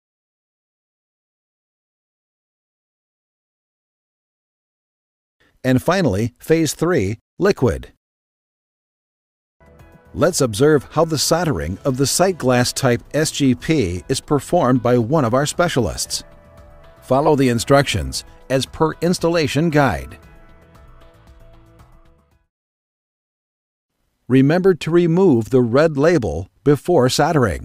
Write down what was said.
and finally, phase 3, liquid. Let's observe how the soldering of the sight glass type SGP is performed by one of our specialists. Follow the instructions as per installation guide. Remember to remove the red label before soldering.